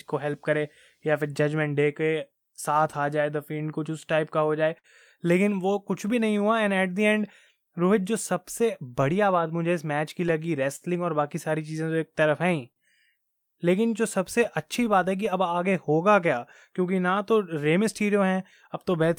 को हेल्प करे या फिर जजमेंट डे के साथ आ जाए द फील्ड कुछ उस टाइप का हो जाए लेकिन वो कुछ भी नहीं हुआ and at the end Rohit जो सबसे बढ़िया बात मुझे इस मैच की लगी रेसलिंग और बाकी सारी चीज़ें तो एक तरफ हैं लेकिन जो सबसे अच्छी बात है कि अब आगे होगा क्या क्योंकि ना तो रेमिस्टीरियो हैं अब तो बेथ